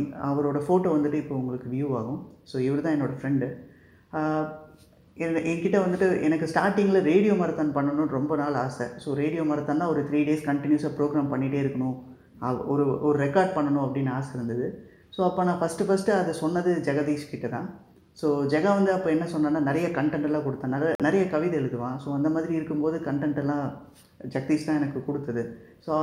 அவரோட ஃபோட்டோ வந்துட்டு இப்போ உங்களுக்கு வியூ ஆகும் ஸோ இவர் தான் என்னோடய ஃப்ரெண்டு என்கிட்ட வந்துட்டு எனக்கு ஸ்டார்டிங்கில் ரேடியோ மரத்தான் பண்ணணும்னு ரொம்ப நாள் ஆசை ஸோ ரேடியோ மரத்தான்னா ஒரு த்ரீ டேஸ் கண்டினியூஸாக ப்ரோக்ராம் பண்ணிகிட்டே இருக்கணும் ஒரு ஒரு ரெக்கார்ட் பண்ணணும் அப்படின்னு ஆசை இருந்தது ஸோ அப்போ நான் ஃபஸ்ட்டு ஃபஸ்ட்டு அதை சொன்னது ஜெகதீஷ் கிட்ட தான் ஸோ ஜெகா வந்து அப்போ என்ன சொன்னான்னா நிறைய கண்டென்ட்டெல்லாம் கொடுத்தேன் நிறைய நிறைய கவிதை எழுதுவான் ஸோ அந்த மாதிரி இருக்கும்போது கண்டென்ட்டெல்லாம் ஜக்தீஷ் தான் எனக்கு கொடுத்தது ஸோ